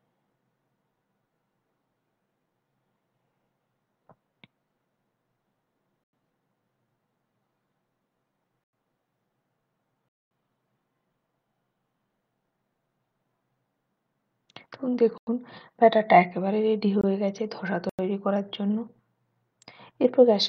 তখন দেখুন ব্যাটারটা একেবারে রেডি হয়ে গেছে ধোসা তৈরি করার জন্য এরপর গ্যাসের